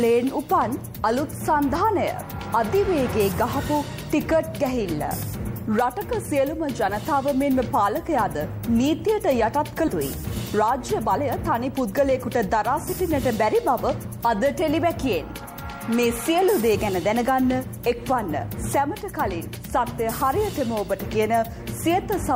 උපන් අලුත් සන්ධානය අධිවේගේ ගහපු ටිකට් ගැහිල්ල. රටක සියලුම ජනතාව මෙන්ම පාලකයාද නීතියට යටත් කළ යුතුයි. රාජ්‍ය බලය තනි පුද්ගලයෙකුට දරා සිටිනට බැරි බව අද ටෙලිවැකෙන්. මේ සියලු දේ ගැන දැනගන්න එක්වන්න සැමට කලින් සත්‍යය හරියටම ඔබට කියන සියත